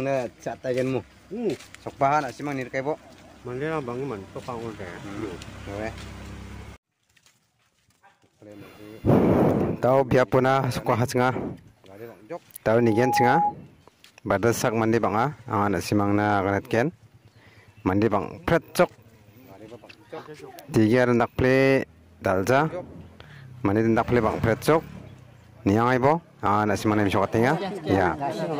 muna cat tajan mu hmm sok bahan nak mang ni kai bo mandi lah bang man sok pangun deh hmm oke Tahu biapuna suka hatsinga. Tahu nigen singa. Badat sak mandi banga. Angan ah. Ah, mang na kanet ken. Mandi bang pret cok. Tiga rendak ple dalja. Ah, mana tindak pele bang pretsok niang bo ah nasi mana misok katinga ya ya.